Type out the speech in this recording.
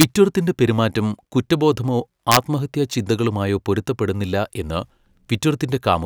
വിറ്റ്വർത്തിന്റെ പെരുമാറ്റം കുറ്റബോധമോ ആത്മഹത്യാ ചിന്തകളുമായോ പൊരുത്തപ്പെടുന്നില്ല എന്ന് വിറ്റ്വർത്തിന്റെ കാമുകൻ